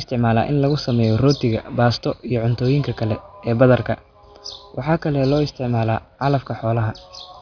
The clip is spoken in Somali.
isticmaalaa in lagu sameeyo rootiga, baasto, iyo cuntooyinka kale ee badarka. Waxa kale oo loo isticmaalaa calafka xoolaha.